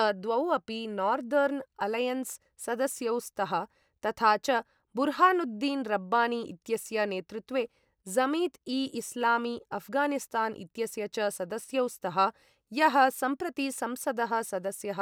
द्वौ अपि Northern Alliance सदस्यौ स्तः तथा च बुर्हानुद्दीन् रब्बानी इत्यस्य नेतृत्वे जमित् ई इस्लामी अफ्गानिस्तान् इत्यस्य च सदस्यौ स्तः, यः सम्प्रति संसदः सदस्यः